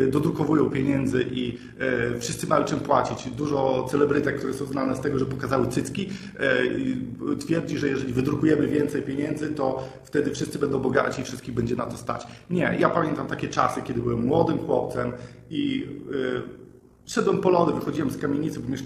dodrukowują pieniędzy i y, wszyscy mają czym płacić. Dużo celebrytek, które są znane z tego, że pokazały cycki, twierdzi, że jeżeli wydrukujemy więcej pieniędzy, to wtedy wszyscy będą bogaci i wszystkich będzie na to stać. Nie, ja pamiętam takie czasy, kiedy byłem młodym chłopcem i Szedłem po lody, wychodziłem z kamienicy, bo mieszkałem